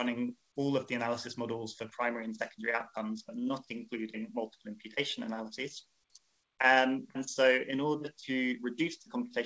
running all of the analysis models for primary and secondary outcomes, but not including multiple imputation analyses. Um, and so in order to reduce the computational